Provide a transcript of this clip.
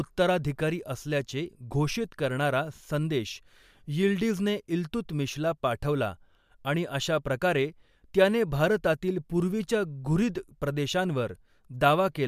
उत्तराधिकारी असल्याचे घोषित करणारा संदेश यिल्डीझने इल्तुतमिशला पाठवला आणि अशा प्रकारे, त्याने भारतातील पूर्वीच्या घुरीद प्रदेशांवर दावा